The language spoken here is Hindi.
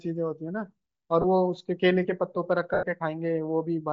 चीजें होती है ना और वो उसके केले के पत्तों पर रख करके खाएंगे वो भी भाई